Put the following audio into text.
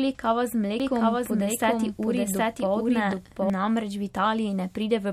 kava z mlekom po deseti uri dopoldne namreč v Italiji ne pride v